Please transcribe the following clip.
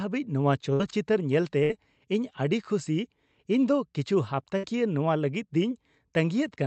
ᱦᱟᱹᱵᱤᱡ ᱱᱚᱣᱟ ᱪᱚᱞᱚᱛ ᱪᱤᱛᱟᱹᱨ ᱧᱮᱞᱛᱮ ᱤᱧ ᱟᱹᱰᱤ ᱠᱷᱩᱥᱤ ! ᱤᱧ ᱫᱚ ᱠᱤᱪᱷᱩ ᱦᱟᱯᱛᱟᱠᱤᱭᱟᱹ ᱱᱚᱣᱟ ᱞᱟᱹᱜᱤᱫᱤᱧ ᱛᱟᱹᱜᱤᱭᱮᱫ